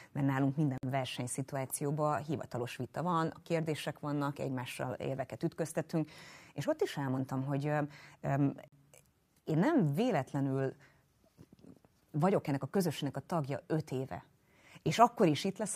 mert nálunk minden versenyszituációban hivatalos vita van, a kérdések vannak, egymással érveket ütköztetünk, és ott is elmondtam, hogy öm, én nem véletlenül vagyok ennek a közösségnek a tagja öt éve, és akkor is itt leszek,